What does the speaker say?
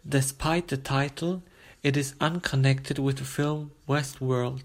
Despite the title, it is unconnected with the film "Westworld".